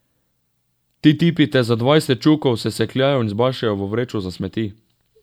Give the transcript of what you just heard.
Ti tipi te za dvajset čukov sesekljajo in zbašejo v vrečo za smeti.